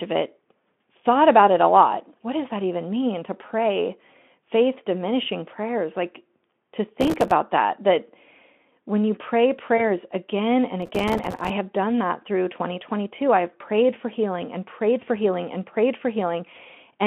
of it, thought about it a lot. What does that even mean to pray faith diminishing prayers? Like to think about that, that when you pray prayers again and again, and I have done that through 2022, I have prayed for healing and prayed for healing and prayed for healing.